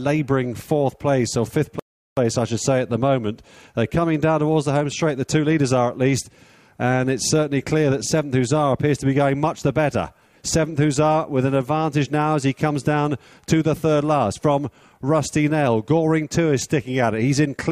labouring fourth place or fifth place, I should say, at the moment. They're coming down towards the home straight. The two leaders are at least. And it's certainly clear that 7th Hussar appears to be going much the better. 7th Hussar with an advantage now as he comes down to the third last from Rusty Nail. Goring too is sticking at it. He's in